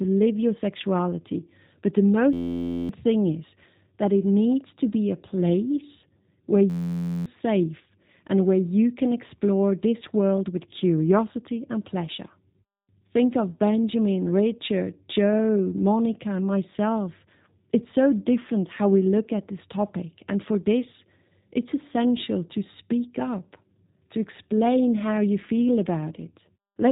live your sexuality, but the most thing is that it needs to be a place where you safe and where you can explore this world with curiosity and pleasure. Think of Benjamin, Richard, Joe, Monica, and myself it's so different how we look at this topic, and for this, it's essential to speak up, to explain how you feel about it. Let's